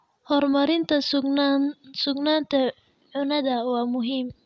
Horumarinta sugnaanta cunnada waa muhiim.